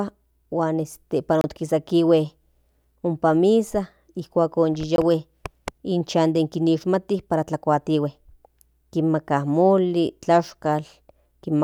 huan pasarotihue ompa misa kuakon yiyahuen ichan den kinishmati para tlakuatihue kinmaka moli kinmaka